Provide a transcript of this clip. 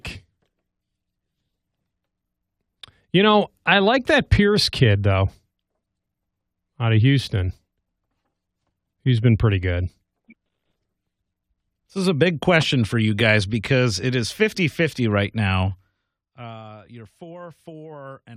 You know, I like that Pierce kid, though, out of Houston. He's been pretty good. This is a big question for you guys because it is 50 50 right now. Uh, you're four, four,